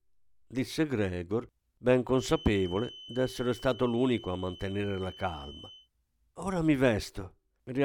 disse Gregor, ben consapevole d'essere stato l'unico a mantenere la calma. Ora mi vesto,